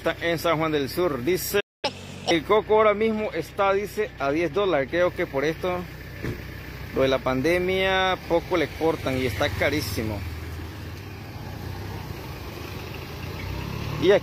están en San Juan del Sur. Dice, el coco ahora mismo está, dice, a 10 dólares. Creo que por esto, lo de la pandemia, poco le exportan y está carísimo. Y aquí